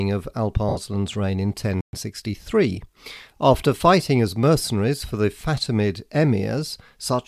of Alp Arslan's reign in 1063. After fighting as mercenaries for the Fatimid emirs, such